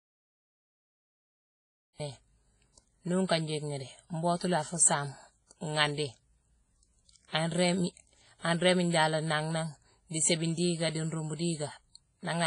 néé, nuuka njiickghi dé. Mbootu la afu saame ghandi an réémigne- an réémigne dan, ala nangh nangh, dii séébigne diika, dii rumu diika nangh na